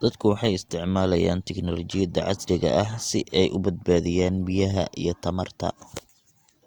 Dadku waxay isticmaalayaan tignoolajiyada casriga ah si ay u badbaadiyaan biyaha iyo tamarta.